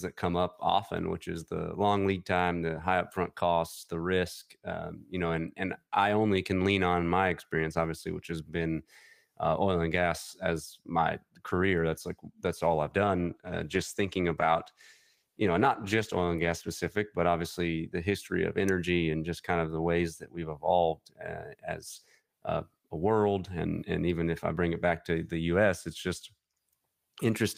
that come up often, which is the long lead time, the high upfront costs, the risk, um, you know, and and I only can lean on my experience, obviously, which has been uh, oil and gas as my career. That's like that's all I've done. Uh, just thinking about, you know, not just oil and gas specific, but obviously the history of energy and just kind of the ways that we've evolved uh, as a world, and and even if I bring it back to the U.S., it's just interesting